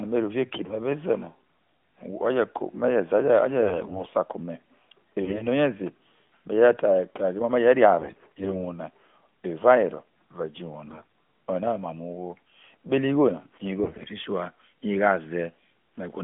me rovie eki no̱ me̱ beze̱ na whe̱je ko me̱ je ze aje hwusa ke̱ ome̱ erere no̱ o no re ze̱ me̱ re̱ jo̱ ette ke ugho no̱ aro̱ ve ore evuo uwou ha evawere o̱ re̱ jo̱ uwou na oyena ho̱ omamo̱ ughi ikpehre ugho na igho iritual, igho aze, me̱ gwolo